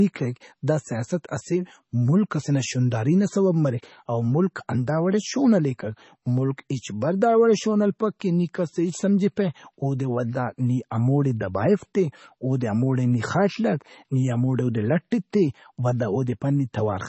کائک۔ دا سیاست اسہ ملک ئسے ن شونداری نا سوب مریک او ملک ہندا وڑئے شون ہلیکک۔ ملک ہچ بر داوڑئے شون ہلپک کہ نی کس ئے ہچ سمجھپہ۔ اودے ولدا نی ہموڑے دبائف تہِ، اودے ہموڑےنی خڷک، نی ہموڑے اودے لٹھ ایتہِ ولدا اودے پا نی توار